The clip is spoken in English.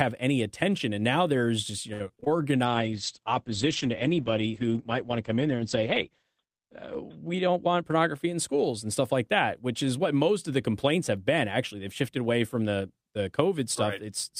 have any attention. And now there's just, you know, organized opposition to anybody who might want to come in there and say, hey, we don't want pornography in schools and stuff like that, which is what most of the complaints have been. Actually, they've shifted away from the the COVID stuff. Right. It's